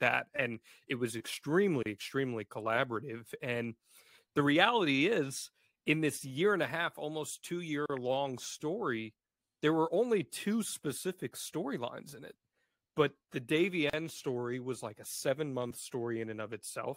that?" And it was extremely, extremely collaborative. And the reality is, in this year and a half, almost two year long story, there were only two specific storylines in it but the Davienne story was like a seven month story in and of itself.